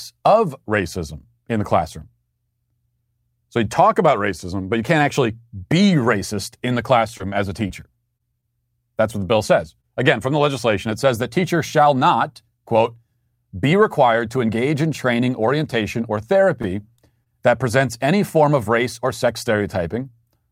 of racism in the classroom. So you talk about racism, but you can't actually be racist in the classroom as a teacher. That's what the bill says. Again, from the legislation, it says that teachers shall not, quote, be required to engage in training, orientation, or therapy that presents any form of race or sex stereotyping